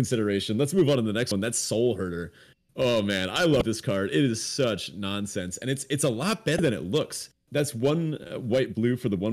consideration. Let's move on to the next one. That's Soul Herder. Oh man, I love this card. It is such nonsense, and it's it's a lot better than it looks. That's one uh, white blue for the one